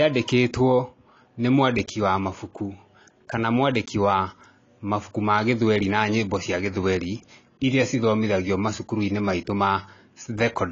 rĩandĩkĩtwo nĩ mwandĩki wa mabuku kana mwandĩki wa mabuku ma gĩthweri na nyĩmbo cia gĩthweri, irĩa cithimithagio macukuru-inĩ maitũ thekondarĩ.